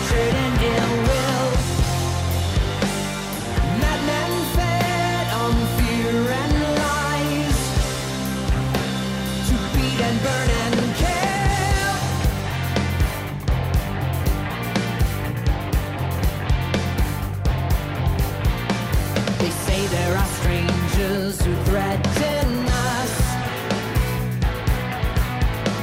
there are strangers who threaten us